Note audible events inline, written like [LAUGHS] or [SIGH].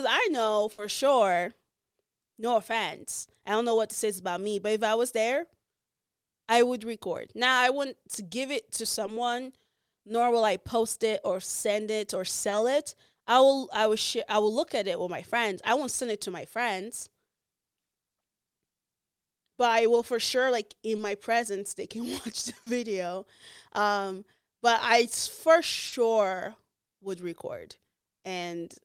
I know for sure. No offense, I don't know what this says about me, but if I was there, I would record. Now I want to give it to someone nor will I post it or send it or sell it. I will I will sh- I will look at it with my friends. I won't send it to my friends. But I will for sure like in my presence they can [LAUGHS] watch the video. Um but I for sure would record. And